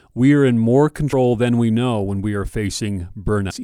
we are in more control than we know when we are facing burnout. It's